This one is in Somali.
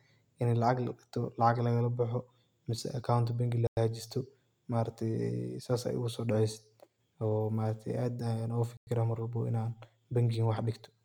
dacesaa lacag kalabaxo mise mel digto oo accountka lahajisto, aad ayan oga fikiriyaa inan mar walbo wax digto.